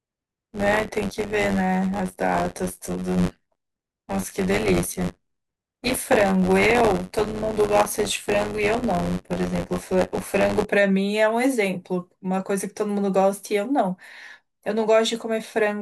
Né? Tem que ver, né? As datas, tudo. Nossa, que delícia. E frango? Eu, todo mundo gosta de frango e eu não. Por exemplo, o fra- o frango pra mim é um exemplo. Uma coisa que todo mundo gosta e eu não. Eu não gosto de comer frango